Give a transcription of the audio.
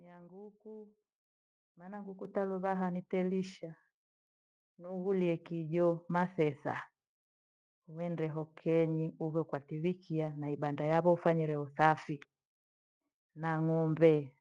ghuku, maana nguku taluvaha nitelisha nughulie kijo mathetha nihende- ho kenyi uvekwakiwikiya naibanda yavo ufanyile usafi. Na ng'ombe